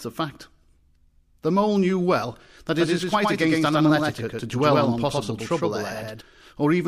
a fact. The mole knew well that it is quite against animal etiquette to dwell on possible trouble ahead, or even